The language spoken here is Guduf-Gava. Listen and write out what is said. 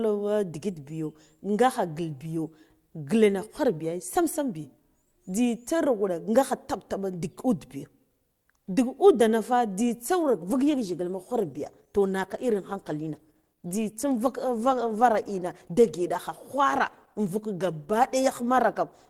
tattaho ndigit biyo ngakha ngilbiyo ngilena khwa biya ai sam sam bi njitsa ra wura ngaha tab taɓa ndik uɗa biya ndik udena ya njitsa wura vug yajghila ma khwar biya to naka irin hankalina njitsa nvug vara ina da ghidina khwara invug gaba ɗayagh mar kam